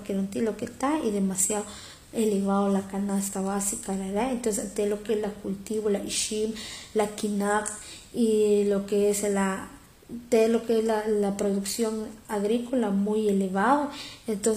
ro'ntii lo ke tah es demasiado elevado la canasta básica reh reh entonces onteera lo ke la cultivo la ixiim la kinaq' y lo ke es laa' onteera lo ke es la la producción agrícola muy elevado entonces